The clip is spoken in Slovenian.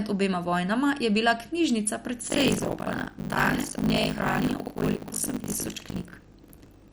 med obema vojnama, je bila knjižnica precej izropana, danes v njej hranijo okoli osem tisoč knjig.